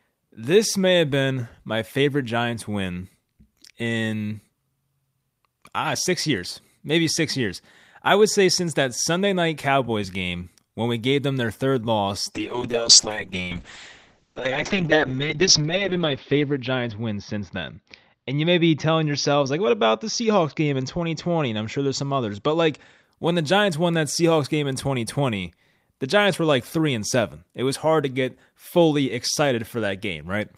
This may have been my favorite Giants win in ah, six years, maybe six years. I would say since that Sunday night Cowboys game when we gave them their third loss, the Odell slant game. Like I think that may this may have been my favorite Giants win since then. And you may be telling yourselves like, what about the Seahawks game in 2020? And I'm sure there's some others, but like when the Giants won that Seahawks game in 2020, the Giants were like 3 and 7. It was hard to get fully excited for that game, right?